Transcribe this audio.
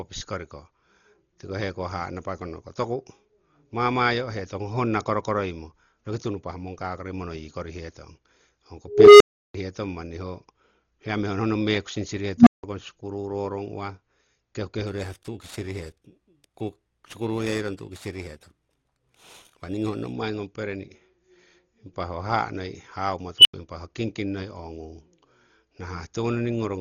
office koriko tiko heko haha' napakonoko toku mamayo'hetong ho honna korokoroimo roki tunupah mongka kori monoyi korihetong. Hoko kehurihetong manni ho hiya honong mekuhing sirihetong, sikuruyei rong uwa sikuruyeirong tu'ki sirihetong. Impa niingi ho nommai ngong pereni ho haha' hawumotuku impa ho kingking noi ongung nahah tiwoning, tiwoning